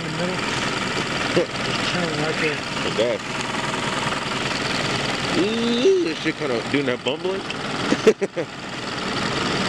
in the middle. Turn right there. Oh Ooh, this shit kind of doing that bumbling.